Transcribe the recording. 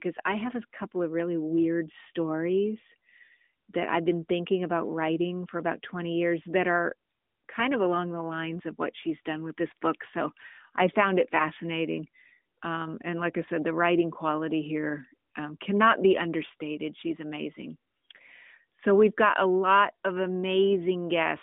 because I have a couple of really weird stories that I've been thinking about writing for about 20 years that are kind of along the lines of what she's done with this book. So I found it fascinating. Um, and like I said, the writing quality here um, cannot be understated. She's amazing. So we've got a lot of amazing